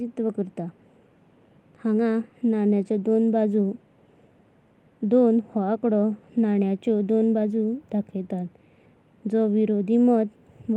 कराता। हांगा नाण्याचीं दोन बाजु। दोन हो अंकडो नाण्याच्यो दोन बाजु दाखयता, जो विरोधी मतं